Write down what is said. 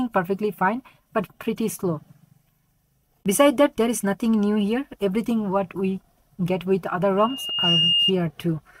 perfectly fine but pretty slow. Besides that, there is nothing new here. Everything what we get with other ROMs are here too.